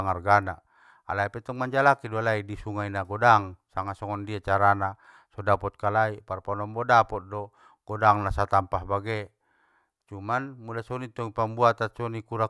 argana, alai pe tong manjalaki doalai i sunge nagodang, sanga songondia carana so dapotkalai, parpanombo dapot do, godangna satampah bagen. Cuman muda songoni tong i pambuatan songoni kura